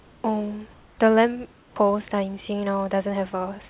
oh the lamp post I see you know doesn't have a